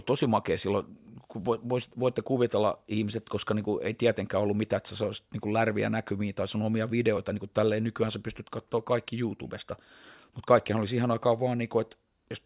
tosi makea silloin, kun voitte kuvitella ihmiset, koska niin kuin, ei tietenkään ollut mitään, että se olisit niin kuin lärviä näkymiä tai sun omia videoita, niin kuin tälleen nykyään sä pystyt katsoa kaikki YouTubesta, mutta kaikkihan oli siihen aikaan vaan, niin kuin, että jos